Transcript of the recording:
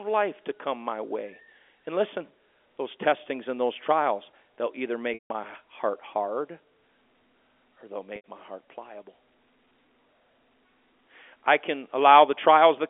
of life to come my way. And listen, those testings and those trials, they'll either make my heart hard or they'll make my heart pliable. I can allow the trials that